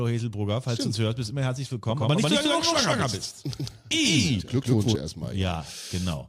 Hazelbrugger, falls Stimmt. du uns hörst, bist immer herzlich willkommen. Aber nicht, solange du noch schwanger bist. I. Glückwunsch erstmal. Ja, genau.